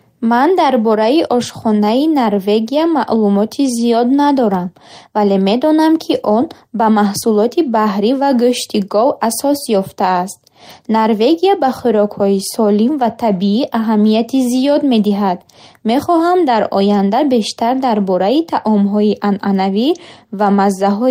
Ман дар бораи ошхонаи Норвегия маълумоти зиёд надорам, вале медонам, ки он ба маҳсулоти баҳрӣ ва гӯшти гов асос ёфтааст. Норвегия ба хӯрокҳои солим ва табиӣ аҳамияти зиёд медиҳад. Мехоҳам дар оянда бештар дар бораи таъомҳои анъанавӣ ва маззаҳои